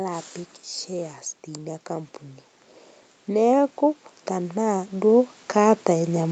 apik shares teinia enkampuni naaku tanaa duo kaata enyamali